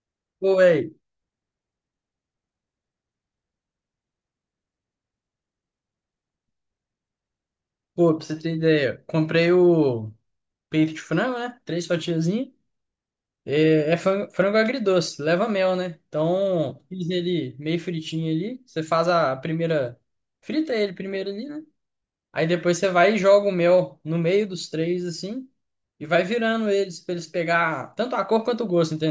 Pô, véi. Pô, pra você ter ideia, comprei o peito de frango, né? Três fatiazinhas. É, é frango, frango agridoce, leva mel, né? Então, fiz ele meio fritinho ali. Você faz a primeira. Frita ele primeiro ali, né? Aí depois você vai e joga o mel no meio dos três, assim. E vai virando eles pra eles pegar tanto a cor quanto o gosto,